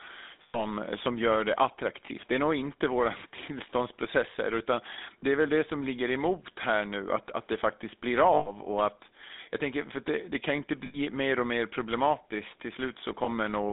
som, som gör det attraktivt. Det är nog inte våra tillståndsprocesser, utan det är väl det som ligger emot här nu, att, att det faktiskt blir av. Och att, jag tänker, för det, det kan inte bli mer och mer problematiskt. Till slut så kommer nog